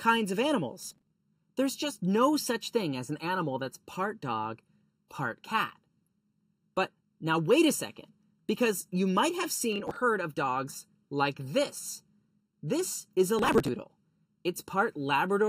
kinds of animals. There's just no such thing as an animal that's part dog, part cat. But now wait a second, because you might have seen or heard of dogs like this. This is a Labradoodle. It's part Labrador